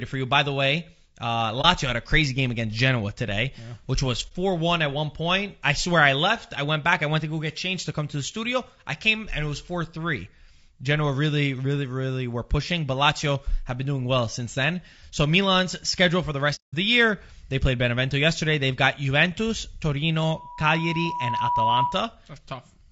it for you. By the way, uh, Lazio had a crazy game against Genoa today, yeah. which was 4 1 at one point. I swear I left. I went back. I went to go get changed to come to the studio. I came and it was 4 3. Genoa really, really, really were pushing, but Lazio have been doing well since then. So Milan's schedule for the rest the year they played Benevento yesterday. They've got Juventus, Torino, Cagliari, and Atalanta. That's tough.